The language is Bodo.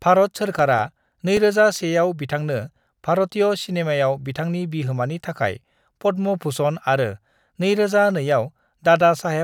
भारत सोरखारा 2001आव बिथांनो भारतीय सिनेमायाव बिथांनि बिहोमानि थाखाय पद्म भूषण आरो 2002 आव दादा साहेब